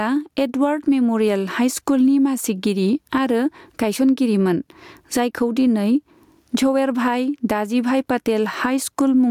Edward memorial high स्कुलनि मासिगिरि आरो गायसनगिरिमोन, जायखौ दिनै झवेरभाई दाजिभाई पाटेल हाई स्कुल